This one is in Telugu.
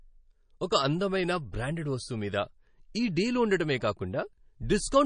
ఒక అందమైన బ్రాండడ్ వస్తువు మీద ఈ డీల్ ఉండడమే కాకుండా డిస్కౌంట్